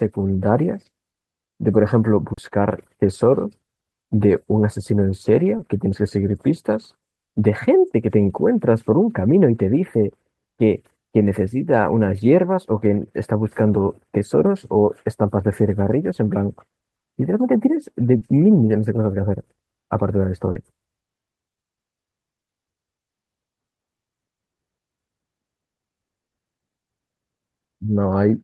secundarias de, por ejemplo, buscar tesoros de un asesino en serie que tienes que seguir pistas, de gente que te encuentras por un camino y te dice que, que necesita unas hierbas o que está buscando tesoros o estampas de cigarrillos, en plan, literalmente tienes de mil millones de cosas que hacer aparte de la historia. No hay